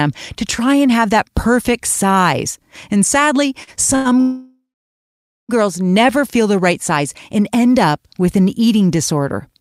them to try and have that perfect size. And sadly, some girls never feel the right size and end up with an eating disorder.